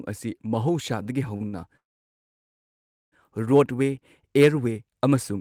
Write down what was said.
ꯑꯁꯤ ꯃꯍꯧꯁꯥꯗꯒꯤ ꯍꯧꯅ ꯔꯣꯗꯋꯦ ꯑꯦꯔꯋꯦ ꯑꯃꯁꯨꯡ